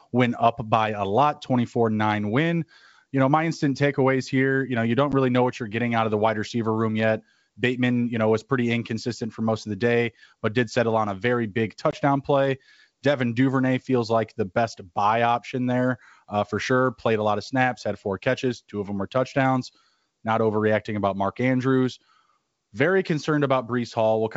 Went up by a lot, 24-9 win. You know my instant takeaways here. You know you don't really know what you're getting out of the wide receiver room yet. Bateman, you know, was pretty inconsistent for most of the day, but did settle on a very big touchdown play. Devin Duvernay feels like the best buy option there uh, for sure. Played a lot of snaps, had four catches, two of them were touchdowns. Not overreacting about Mark Andrews. Very concerned about Breece Hall. We'll